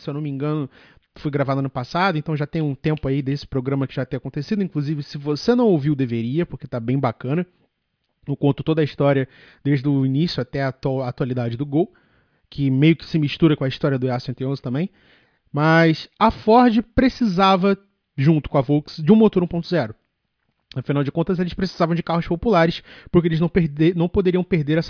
Se eu não me engano, foi gravado ano passado, então já tem um tempo aí desse programa que já tem acontecido. Inclusive, se você não ouviu, deveria, porque tá bem bacana. Eu conto toda a história desde o início até a atualidade do gol, que meio que se mistura com a história do A111 também. Mas a Ford precisava, junto com a Volkswagen, de um motor 1.0. Afinal de contas, eles precisavam de carros populares, porque eles não, perder, não poderiam perder essa